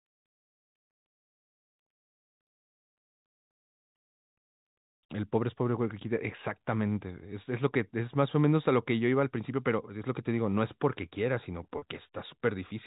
El pobre es pobre porque quiere. Exactamente. Es, es lo que, es más o menos a lo que yo iba al principio, pero es lo que te digo, no es porque quiera, sino porque está súper difícil.